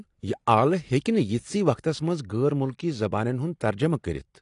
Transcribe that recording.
یہ آلہٕ ہیٚکہ نہٕ ییٖتسیہ وقتس منٛز غٲر مٖلکی زبانن ہٗند ترجمہٕ کٔرتھ ۔